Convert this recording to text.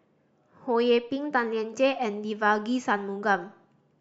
Ho Yee Ping Tan Lian Chye and Devagi Sanmugam